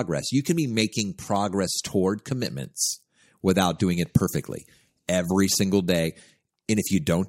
progress. You can be making progress toward commitments without doing it perfectly every single day. And if you don't